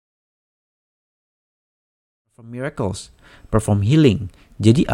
Son of David setelah dia perform miracles, perform healing, jadi